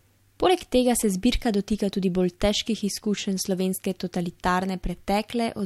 Poleg tega se zbirka dotika tudi bolj težkih izkušenj slovenske totalitarne pretekle